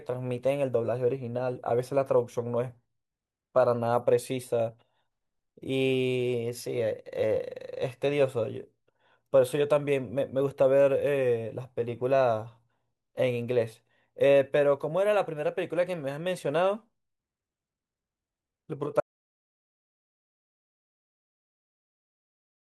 transmiten en el doblaje original. A veces la traducción no es para nada precisa y sí, eh, eh, es tedioso. Yo- por eso yo también me, me gusta ver eh, las películas en inglés. Eh, pero ¿cómo era la primera película que me has mencionado? El brutal, ¿cierto?